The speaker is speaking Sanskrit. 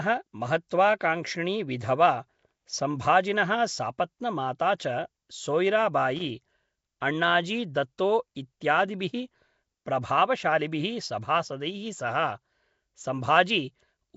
महत्त्वाकांक्षिणी विधवा, सम्भाजिनः सापत्नमाता च सोय्राबायी, अण्णाजी दत्तो इत्यादिभिः प्रभावशालिभिः सभासदैः सह, सम्भाजी